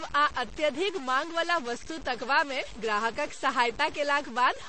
आ अत्यधिक माङ्गवला वस्तु तकबामे ग्राहकक सहायता कएलाक बाद